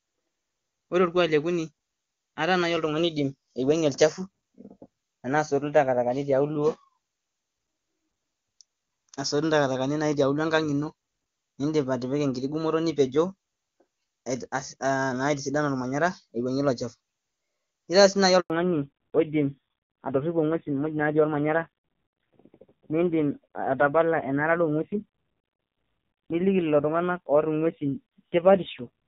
ore orkuak lee okuni ataa nayii oltung'ani oidim aiuwang'ie olchafu enaa asotu intakatakani tiauluo asotu intakatakani nayii tiauluo enkang' ino niidim atipika enkiti gumoto nipeejoo naa aitisidan ormanyara aiwangir ilochafu, nitaa sii nayiii oltung'ani oidim atoripo ing'uesin mujj naati ormanyara, niidim atapala enarata oo ng'uesin niliki lelo tung'anak ooarr ing'uesin tipatisho